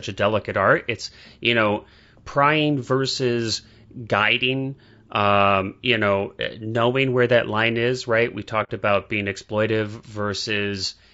a delicate art. It's you know prying versus guiding um, you know, knowing where that line is, right? We talked about being exploitive versus